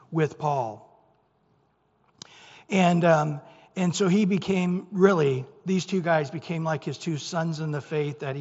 with Paul. And, um, and so he became really, these two guys became like his two sons in the faith that